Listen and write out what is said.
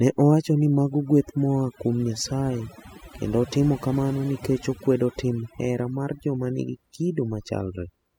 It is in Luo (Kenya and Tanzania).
Ne owacho ni mago gweth ma ooa kuom Nyasaye, kendo otimo kamano nikech okwedo tim hera mar joma nigi kido machalre.